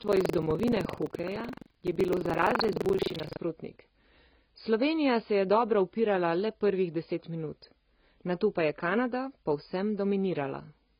iz domovine hokeja je bilo za razred boljši nasprotnik, Slovenija se je dobro upirala le prvih deset minut, nato pa je Kanada povsem dominirala.